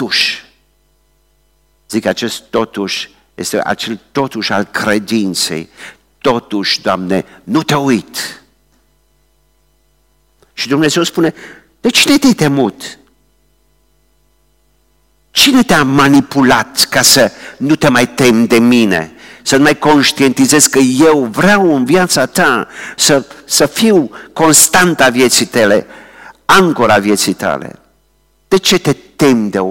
totuși. Zic, acest totuși este acel totuși al credinței. Totuși, Doamne, nu te uit. Și Dumnezeu spune, de cine te-ai temut? Cine te-a manipulat ca să nu te mai temi de mine? Să nu mai conștientizezi că eu vreau în viața ta să, să fiu constanta vieții tale, ancora vieții tale. De ce te temi de